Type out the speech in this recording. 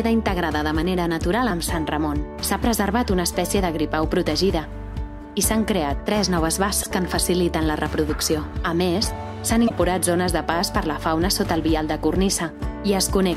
integrada de manera natural amb Sant Ramon. S'ha preservat una espècie de gripau protegida, i s'han creat tres noves basses que en faciliten la reproducció. A més, s'han incorporat zones de pas per la fauna sota el vial de Cornissa i es connecta